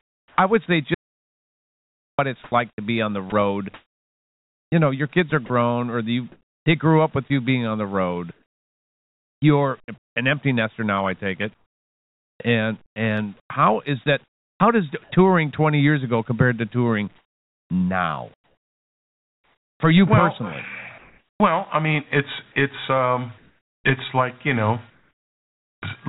I would say just what it's like to be on the road. You know, your kids are grown or the, they grew up with you being on the road. You're an empty nester now, I take it. And and how is that how does touring 20 years ago compared to touring now? For you well, personally. Well, I mean, it's it's um it's like, you know,